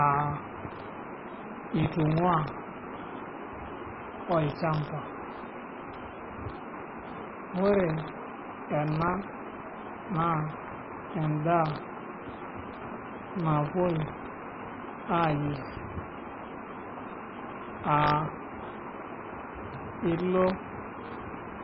aa itung'uaa olchamba, ore ena naa endaa napuoi aayierr aa ilo